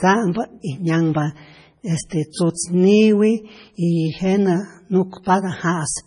y nyanhpa este tzutz niwi, y jenä nukpatä ja'spatä